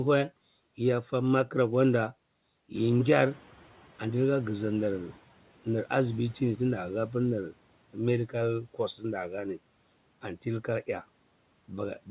chihueh yi yah fa maknir apir akanda yi gyarir ani ti liha giu nirni asibiti tida hah pir nir medical course inda hah ni anti likah nya baga…